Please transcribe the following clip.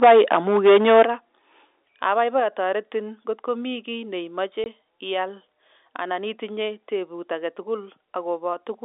olindet?